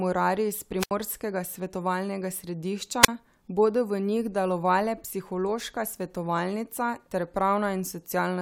Murari iz Primorskega svetovalnega središča, bodo v njih delovale psihološka svetovalnica ter pravna in socialna